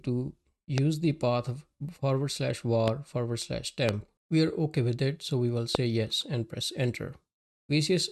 to use the path forward slash var forward slash temp we are okay with it, so we will say yes and press enter. VCS